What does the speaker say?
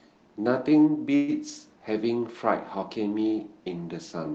Nothing Beats having Fried Hokkien Mee in The Summer